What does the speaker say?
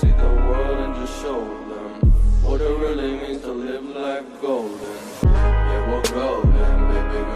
see the world and just show them what it really means to live life golden. Yeah, we're golden, baby